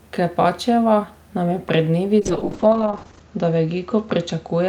Klepačeva nam je pred dnevi zaupala, da veliko pričakuje